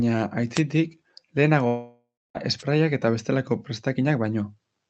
Baina, aitzitik, lehenago sprayak eta bestelako prestakinak baino.